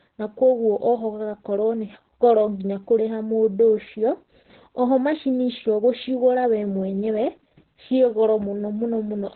na koguo gũgũkorwo nĩ goro nginya kũrĩha mũndũ ũcio. O ho macini icio gũcigũra we mwenyewe ciĩ goro mũno mũno mũno